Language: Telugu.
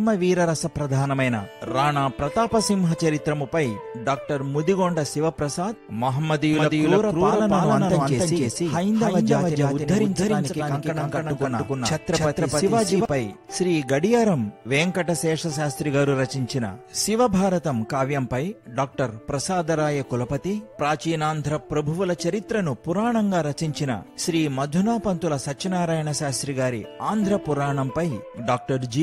ధర్మవీరరస ప్రధానమైన రాణా ప్రతాపసింహ చరిత్రముపై డాక్టర్ ముదిగొండ శివప్రసాద్ మహమ్మదీయుల క్రూర పాలనను అంతం చేసి హైందవ జాతిని ఉద్ధరించటానికి కంకణం కట్టుకున్న ఛత్రపతి శివాజీపై శ్రీ గడియారం వెంకట శేషశాస్త్రి గారు రచించిన శివభారతం కావ్యంపై డాక్టర్ ప్రసాదరాయ కులపతి ప్రాచీనాంధ్ర ప్రభువుల చరిత్రను పురాణంగా రచించిన శ్రీ మధునాపంతుల సత్యనారాయణ శాస్త్రి గారి ఆంధ్ర పురాణంపై డాక్టర్